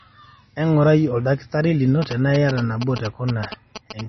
engurai oldakitari lino tena iyata nabo tekuna,